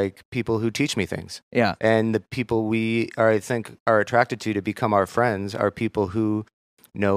like people who teach me things. Yeah, and the people we are, I think, are attracted to to become our friends are people who know